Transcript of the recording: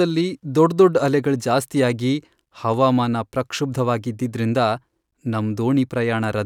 ದೊಡ್ದೊಡ್ ಅಲೆಗಳ್ ಜಾಸ್ತಿಯಾಗಿ ಹವಾಮಾನ ಪ್ರಕ್ಷುಬ್ಧವಾಗ್ ಇದ್ದಿದ್ರಿಂದ ನಮ್ ದೋಣಿ ಪ್ರಯಾಣ